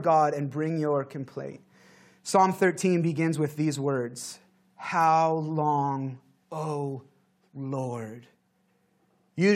God and bring your complaint. Psalm 13 begins with these words How long, O Lord?